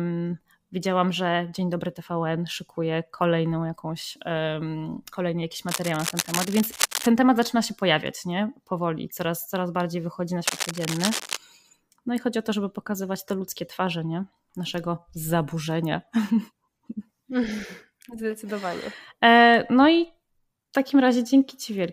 widziałam, że Dzień Dobry TVN szykuje kolejną jakąś, kolejny jakiś materiał na ten temat, więc ten temat zaczyna się pojawiać, nie? Powoli, coraz, coraz bardziej wychodzi na światło dzienne. No i chodzi o to, żeby pokazywać te ludzkie twarze, nie? Naszego zaburzenia. Zdecydowanie. E, no i w takim razie dzięki Ci wielkie,